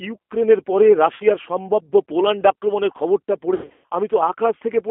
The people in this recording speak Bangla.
ইউক্রেনের পরে রাশিয়ার সম্ভাব্য পোল্যাণ্ড আক্রমণের খবরটা পড়ে আমি তো আকাশ থেকে